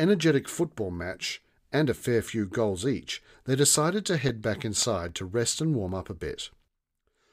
energetic football match and a fair few goals each, they decided to head back inside to rest and warm up a bit.